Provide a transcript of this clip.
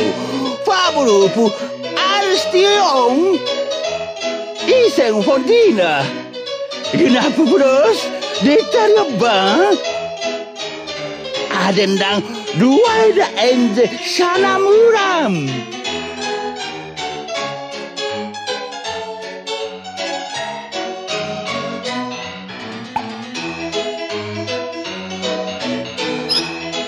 Fabrupu, Alstion. Isen Fordina. Gnapu Bros, de Taliban. adendang duwai da enje sanamuram. muram.